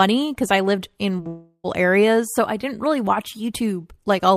20 cuz I lived in areas, so I didn't really watch YouTube like a